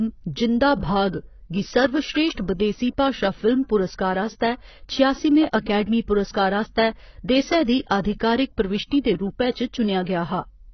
Film Zinda Bhaag गी सर्वश्रेश्ठ बदेसी भाशा फिल्म पुरस्कार आस्तै छेआसिमें अकैडमी पुरस्कार आस्तै देसै दी आधिकारिक प्रविश्टी दे रूपै च चुनेआ गेआ हा।